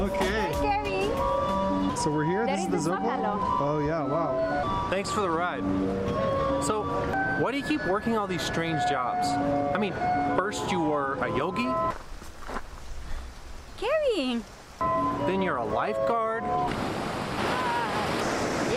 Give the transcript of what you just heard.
So we're here. There this is, is the Zocalo. Oh yeah! Wow. Thanks for the ride. So why do you keep working all these strange jobs? I mean, first you were a yogi. Carrying. Then you're a lifeguard. Uh,